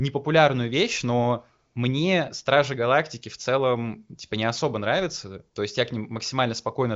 непопулярную вещь, но мне Стражи Галактики в целом, типа, не особо нравится. То есть я к ним максимально спокойно